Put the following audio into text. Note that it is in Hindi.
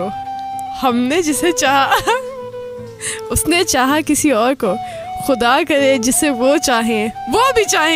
को हमने जिसे चाहा उसने चाहा किसी और को खुदा करे जिसे वो चाहे वो भी चाहे